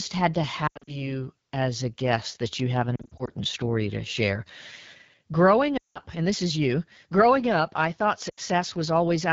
had to have you as a guest, that you have an important story to share. Growing up, and this is you, growing up, I thought success was always out